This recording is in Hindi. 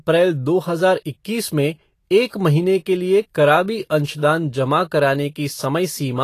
अप्रैल दो हज़ार इक्कीस में एक महीने के लिए कराबी अंशदान जमा कराने की समय सीमा